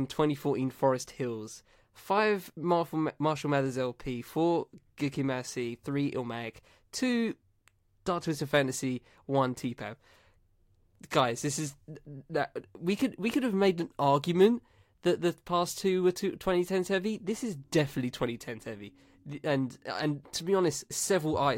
2014, Forest Hills, 5, Marshall, Marshall Mathers LP, 4, Guki Massey, 3, Illmatic, 2, Dark Twisted Fantasy One T Guys, this is that we could we could have made an argument that the past two were two, 2010s heavy. This is definitely 2010s heavy, and and to be honest, several artists